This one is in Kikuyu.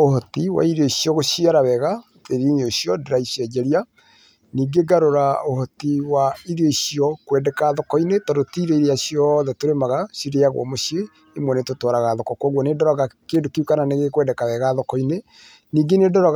ũhoti wa irio icio gũciara wega tĩri-inĩ ũcio ndĩracicenjeria, ningĩ ngarora ũhoti wa irio icio kwendeka thokoinĩ tondũ ti irio iria ciothe tũrĩmaga cirĩyagwo mũciĩ imwe nĩ tũtwaraga thoko koguo nĩ ndoraga kana kĩndũ kĩu nĩ gĩkwendeka thoko-inĩ. Ningĩ nĩndoraga